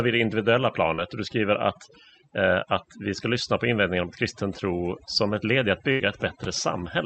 vi det individuella planet och du skriver att, att vi ska lyssna på invändningar mot kristen tro som ett led i att bygga ett bättre samhälle.